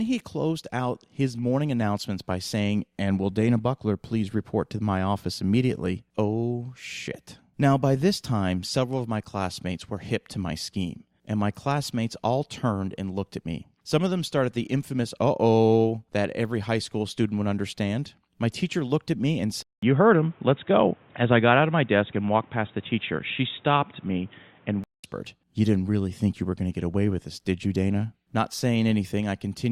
he closed out his morning announcements by saying, And will Dana Buckler please report to my office immediately? Oh shit. Now, by this time, several of my classmates were hip to my scheme, and my classmates all turned and looked at me. Some of them started the infamous uh oh that every high school student would understand. My teacher looked at me and said, You heard him, let's go. As I got out of my desk and walked past the teacher, she stopped me and whispered, you didn't really think you were going to get away with this, did you, Dana? Not saying anything, I continued